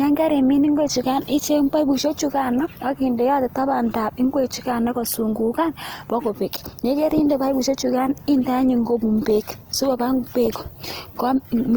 Yon kerimin ingwekchukan icheng paipusiek chukan ak indeote tabandab ingwek chuka kosungukan bokoo bek, yekerinde baipusiek chukan indeed anyun kobuun beek sikobaa ingwek koik